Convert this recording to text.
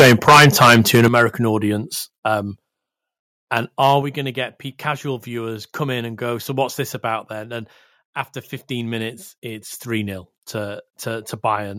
going prime time to an American audience, um, and are we going to get pe- casual viewers come in and go? So what's this about then? And after 15 minutes, it's three 0 to to to Bayern,